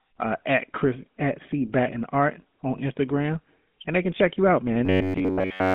uh, at Chris at cbattenart on Instagram, and they can check you out, man. They can see like how